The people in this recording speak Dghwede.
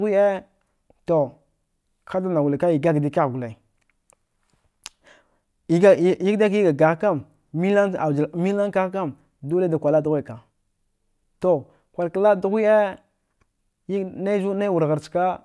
dughuɗe to ka dadnagh gole da yigakdi kagh gole, yigdaika yigankagh kam milnan kaghkam dole dakwar laɗ dughuɗka to kwarka laɗdughuɗa naiz nai warghar chka